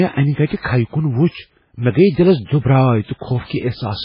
انہِ گٹہِ كھیہ كٗن وٗچھ ، مے٘ گیہ دِلس دٗبرایہ ، تہٕ خوفٕكہِ احساسن